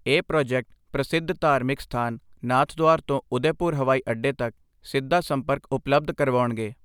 ਇਹ ਪ੍ਰੋਜੈਕਟ ਪ੍ਰਸਿੱਧ ਧਾਰਮਿਕ ਸਥਾਨ ਨਾਥਦੁਆਰ ਤੋਂ ਉਦੈਪੁਰ ਹਵਾਈ ਅੱਡੇ ਤੱਕ ਸਿੱਧਾ ਸੰਪਰਕ ਉਪਲਬਧ ਕਰਵਾਉਣਗੇ।